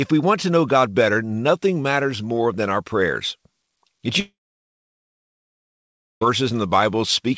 if we want to know God better, nothing matters more than our prayers. Did you verses in the Bible speak